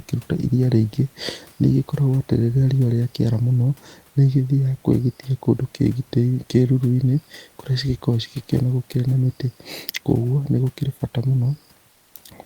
ĩkũrũta ĩrĩa rĩngĩ, nĩ ĩkoragwo rĩrĩa rĩowa rĩakĩara mũno nĩĩthĩga kwĩgĩtĩa kũndũ kĩrũrũ-ĩnĩ kũrĩa cĩngĩkoragwo cĩkĩona mĩtĩ. Kwoũgũo nĩgũkĩrĩ bata mũno,